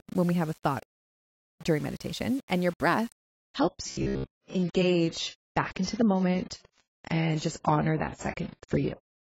when we have a thought during meditation, and your breath helps you engage back into the moment and just honor that second for you.